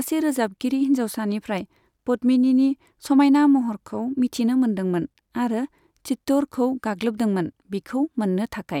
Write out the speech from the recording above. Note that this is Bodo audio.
सासे रोजाबगिरि हिन्जावसानिफ्राइ पद्मिनिनि समायना महरखौ मिथिनो मोनदोंमोन आरो चित्तौड़खौ गाग्लोबदोंमोन बिखौ मोननो थाखाय।